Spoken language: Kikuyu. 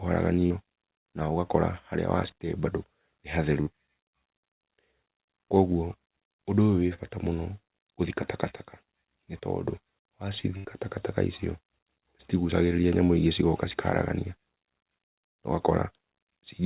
citikũhagaranio, na ũgakora harĩa wacitee mbandũ nĩ hatheru. Kũoguo undũ ũyũ wĩ bata gũthika taka taka nĩ tondũ wacithika taka taka icio citigucagĩrĩria nyamũ ingĩ cigoka cikahagarania ũgakora